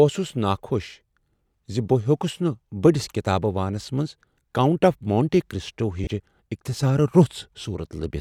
اوسُس نا خۄش زِ بہٕ ہیوكُس نہٕ بڈِس كِتابہٕ وانس منٛز "كاونٹ آف مونٹے كرسٹو " ہچہِ اختصارٕ روٚس صورت لبِتھ